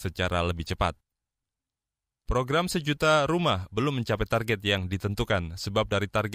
secara lebih cepat. Program sejuta rumah belum mencapai target yang ditentukan, sebab dari target